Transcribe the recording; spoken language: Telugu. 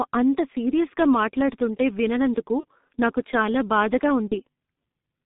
అంత సీరియస్గా మాట్లాడుతుంటే విననందుకు నాకు చాలా బాధగా ఉంది.